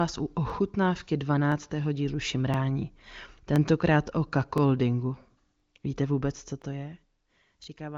vás u ochutnávky 12. dílu Šimrání. Tentokrát o kakoldingu. Víte vůbec, co to je? Říká vám